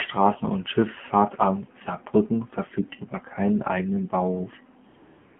Wasserstraßen- und Schifffahrtsamt Saarbrücken verfügt über keinen eigenen Bauhof.